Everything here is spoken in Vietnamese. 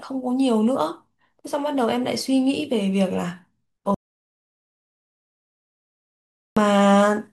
không có nhiều nữa. Thế xong bắt đầu em lại suy nghĩ về việc là ở mà